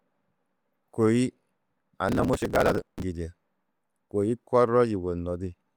kôi anna môše gala du njîde, kôi korro yugonnó di